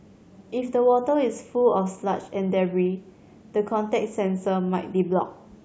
if the water is full of sludge and the contact sensor might be blocked